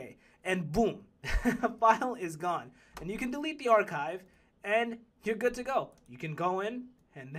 And boom, a file is gone. And you can delete the archive and you're good to go. You can go in and